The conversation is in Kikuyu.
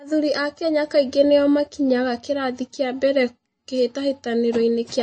Athuri a Kenya kaingĩ nĩo makinyaga kĩrathi kĩa mbere kĩhĩtahĩtano-inĩ kĩa